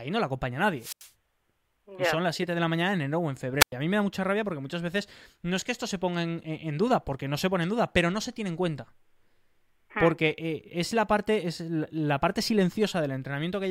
ahí no la acompaña nadie y Son las 7 de la mañana en enero o en febrero. Y a mí me da mucha rabia porque muchas veces no es que esto se ponga en, duda, porque no se pone en duda, pero no se tiene en cuenta. Ah. Porque eh, es la parte, es la parte silenciosa del entrenamiento que